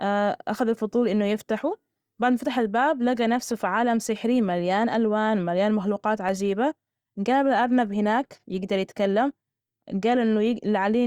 أخذ الفطور، إنه يفتحوا بعد ما فتح الباب لجى نفسه في عالم سحري مليان ألوان، مليان مخلوجات عجيبة، قابل أرنب هناك يجدر يتكلم، جال أن ال عليه،